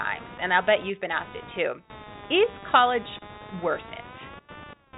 times, and I'll bet you've been asked it too. Is college worth it?